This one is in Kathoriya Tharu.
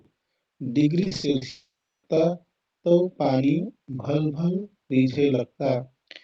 Degree Celsius पुग्ता तौ पानी भल भल रिझे लगता।